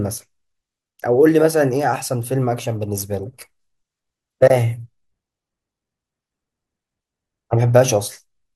مثلا أو قول لي مثلا إيه أحسن فيلم أكشن بالنسبة لك فاهم أنا ما بحبهاش أصلا